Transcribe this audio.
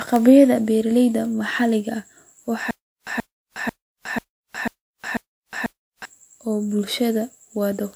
Waxqabadyada beeralayda maxalliga ah waxay ee bulshadu waddo.